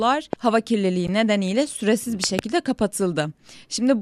hava kirliliği nedeniyle süresiz bir şekilde kapatıldı. Şimdi